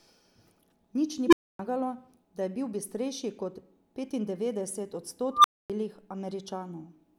Nič ni pomagalo, da je bil bistrejši kot petindevetdeset odstotkov belih Američanov.